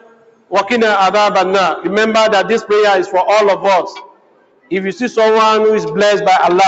وقنا عذاب النار. Remember that this prayer is for all of us. If you see someone who is blessed by Allah,